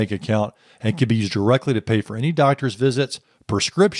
bank account and can be used directly to pay for any doctor's visits, prescriptions,